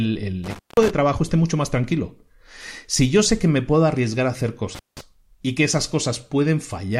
el trabajo esté mucho más tranquilo si yo sé que me puedo arriesgar a hacer cosas y que esas cosas pueden fallar,